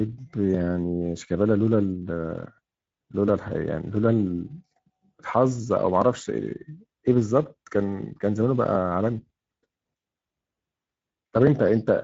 يعني شيكابالا لولا ال... لولا الح... يعني لولا الحظ او ما اعرفش ايه إيه بالظبط كان كان زمانه بقى عالمي طب انت انت